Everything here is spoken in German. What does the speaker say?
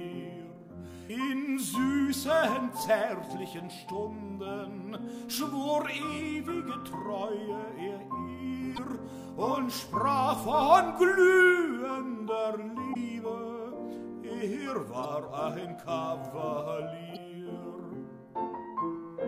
In süßen, zärtlichen Stunden schwur ewige Treue er ihr und sprach von glühender Liebe. Er war ein Kavalier.